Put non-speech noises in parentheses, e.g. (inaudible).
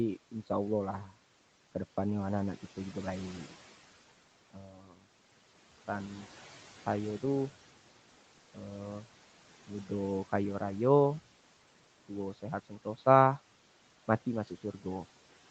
kedepan nyo, (hesitation) pesan sayo tu (hesitation) mudo kayo rayo, tuo sehat sentosa, mati masuk syurgo.